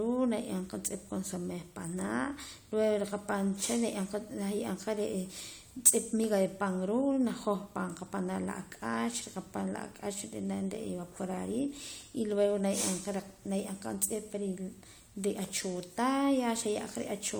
ruu' na ye'eem qa juntz'ip consome panaa' luego riqapan cha naye'eem qa na ye'eem qa miga de pan ruu' na jojpaam qa panaa' la ak'ach rikapaam rinaam vaporar riim luego na ye'eem qa juntz'ip riachoota ya xaye' qa riachoota